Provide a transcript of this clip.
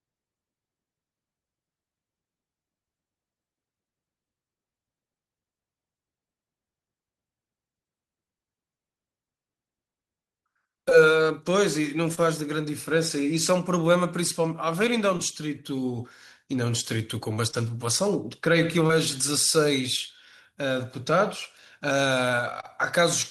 Ah, pois, e não faz de grande diferença. E Isso é um problema, principalmente. Aveiro ainda é um distrito, ainda é um distrito com bastante população. Creio que elege 16 ah, deputados. Ah, há casos